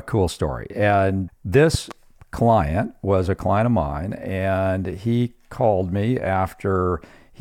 cool story, and this client was a client of mine, and he called me after